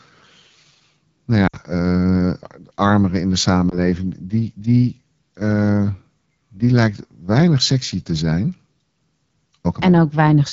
nou ja, uh, armeren in de samenleving. Die, die, die lijkt weinig sexy te zijn. Ook En ook weinig